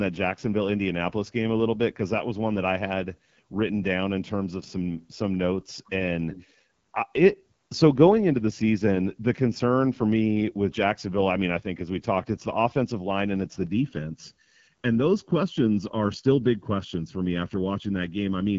that Jacksonville Indianapolis game a little bit because that was one that I had written down in terms of some some notes and. Mm-hmm. I, it so going into the season, the concern for me with Jacksonville, I mean, I think as we talked, it's the offensive line and it's the defense. And those questions are still big questions for me after watching that game. I mean,